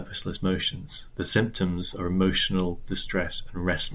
purposeless motions; the symptoms are emotional distress and